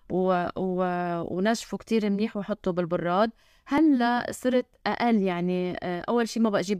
و... و... ونشفه كتير منيح وحطه بالبراد هلا صرت اقل يعني آه، اول شيء ما بقى اجيب